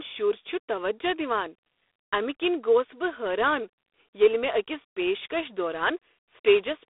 شُر چھ توجہ دوان، امہ کنۍ گوس بہٕ حٲران ییٚلہِ مےٚ أکس پیشکش دوران سٹیجس